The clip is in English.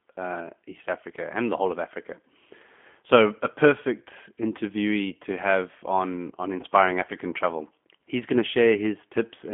uh, East Africa and the whole of Africa. So, a perfect interviewee to have on, on inspiring African travel. He's going to share his tips and